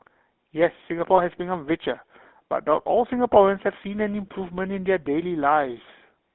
yes Singapore has become richer but not all Singaporeans have seen an improvement in their daily lives